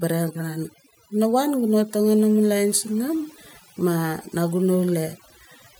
abere ang ka naan guna wan guna taangin amun lain sunum ma naguna ule.